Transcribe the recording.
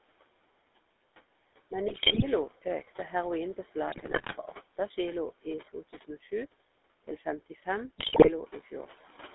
Men i kilo økte heroinbeslagene fra 8 kilo i 2007 til 55 kilo i fjor.